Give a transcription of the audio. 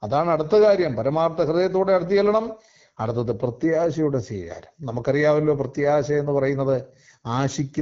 അതാണ് അടുത്ത കാര്യം പരമാർത്ഥ ഹൃദയത്തോടെ അടുത്ത് ചെല്ലണം അടുത്തത് പ്രത്യാശയുടെ സ്വീകാരം നമുക്കറിയാമല്ലോ പ്രത്യാശ എന്ന് പറയുന്നത് ആശിക്കുന്നതിൻ്റെ